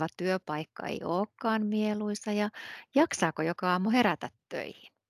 työpaikka ei olekaan mieluisa, ja jaksaako joka aamu herätä töihin?